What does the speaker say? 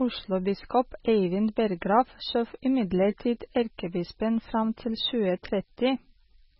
Oslobiskop Eivind Berggrav skjøv imidlertid erkebispen fram til 2030.